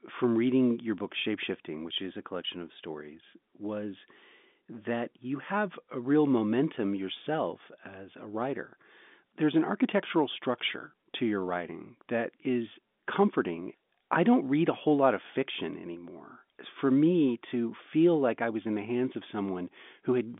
from reading your book, Shapeshifting, which is a collection of stories, was that you have a real momentum yourself as a writer. There's an architectural structure to your writing that is comforting. I don't read a whole lot of fiction anymore. For me to feel like I was in the hands of someone who had